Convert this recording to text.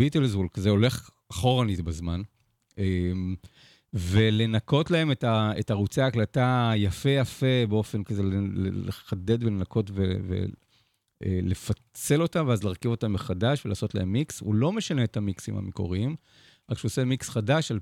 הביטלס, הוא כזה הולך אחורנית בזמן, אה, ולנקות להם את, ה, את ערוצי ההקלטה יפה יפה, באופן כזה לחדד ולנקות ו... ו, אה, לפצל אותם ואז להרכיב אותם מחדש ולעשות להם מיקס. הוא לא משנה את המיקסים המקוריים, רק שהוא עושה מיקס חדש על